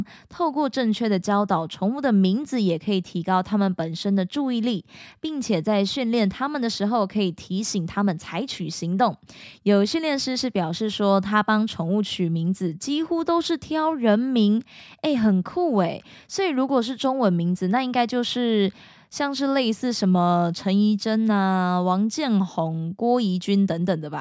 透过正确的教导，宠物的名字也可以提高它们本身的注意力，并且在训练它们的时候，可以提醒它们采取行动。有训练师是表示说，他帮宠物取名字几乎都是挑人名，诶，很酷诶。所以如果是中文名字，那应该就是。像是类似什么陈怡贞啊、王建宏、郭怡君等等的吧？